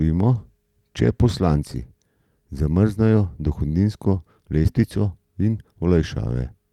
storimo, če poslanci zamrznejo dohodninsko lestvico in olajšave?